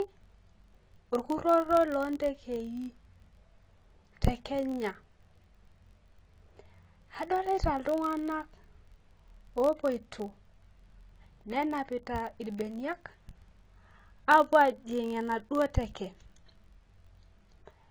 orkuroro lontekei tekenya adolta ltunganak opoito nenapita irbenia apuo ajing enaduo teke